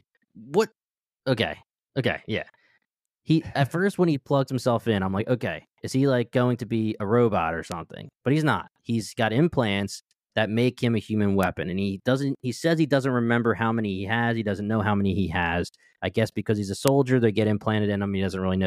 what? Okay, okay, yeah. He at first when he plugs himself in, I'm like, okay, is he like going to be a robot or something? But he's not. He's got implants that make him a human weapon, and he doesn't. He says he doesn't remember how many he has. He doesn't know how many he has. I guess because he's a soldier, they get implanted in him. He doesn't really know